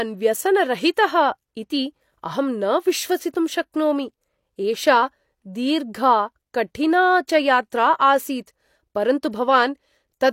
व्यसनरहितः इति अहं न विश्वसितुं शक्नोमि। एषा दीर्घा कठिना च यात्रा आसीत्, परन्तु भवान् तत्